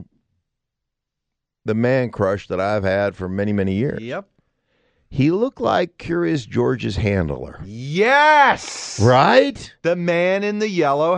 the man crush that I've had for many, many years. Yep. He looked like Curious George's handler. Yes. Right? The man in the yellow